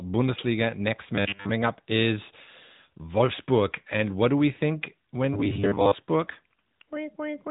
Bundesliga. Next match coming up is Wolfsburg. And what do we think when we hear Wolfsburg?